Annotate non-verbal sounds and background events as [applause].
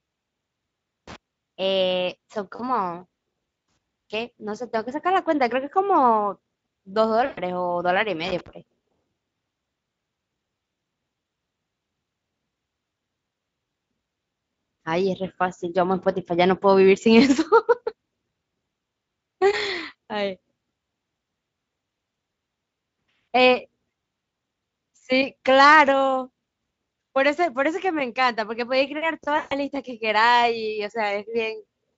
Eh, son como, ¿qué? No sé, tengo que sacar la cuenta, creo que es como dos dólares o dólar y medio por ahí. Ay, es re fácil. Yo amo Spotify, ya no puedo vivir sin eso. [laughs] Ay. Eh, sí, claro. Por eso, por eso es que me encanta, porque podéis crear todas listas que queráis y, o sea, es bien.